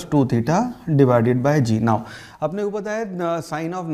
to theta divided by g now अपने को पता है साइन ऑफ